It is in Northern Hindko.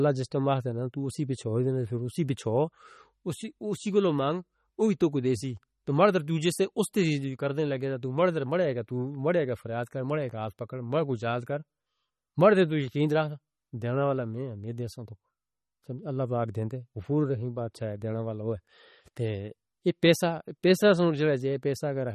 اللہ جس طرح مہا ہے تو اسی پیچھو دے دے پھر اسی پیچھو اسی کو لو مانگ وہی تو کوئی دے سی تو مرے دے تو جس سے اس طرح بھی کر دی لگے تو مرے دے فریاد کر مرے دے ہاتھ پکڑ مرے کو جاذ کر مرے دے تو یقین رہاں دینا والا میں دے سانتا اللہ پاک دیتے ہیں مغفور الرحیم بادشاہ ہے دینا والا وہ ہے پیسہ پیسہ سننے کے